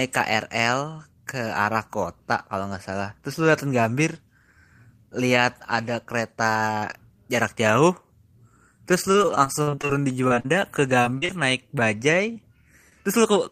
naik KRL ke arah kota kalau nggak salah terus lu liatin gambir lihat ada kereta jarak jauh terus lu langsung turun di Juanda ke Gambir naik bajai terus lu ke,